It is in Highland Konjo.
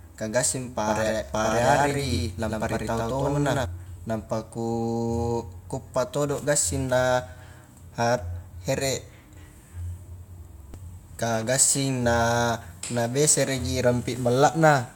ka gassing pa-pare-areji, lampa ri tau toanna, nampa ku uppa todo gassing na ha here ka gasing na besereji rampi ballana,